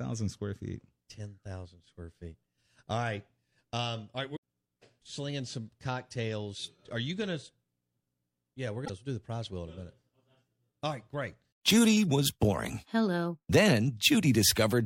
10,000 square feet. 10,000 square feet. All right. Um, all right, slinging some cocktails. Are you going to? Yeah, we're We'll do the prize wheel in a minute. All right, great. Judy was boring. Hello. Then Judy discovered